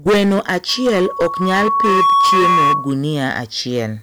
gweno achiel oknyal pidh chiemo gunia achiel